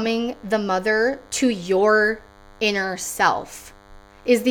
the mother to your inner self, is the